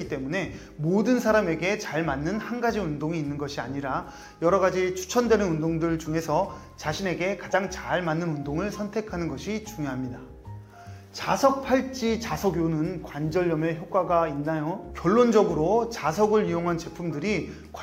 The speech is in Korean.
때문에 모든 사람에게 잘 맞는 한 가지 운동이 있는 것이 아니라 여러 가지 추천되는 운동들 중에서 자신에게 가장 잘 맞는 운동을 선택하는 것이 중요합니다. 자석팔찌 자석요는 관절염에 효과가 있나요? 결론적으로 자석을 이용한 제품들이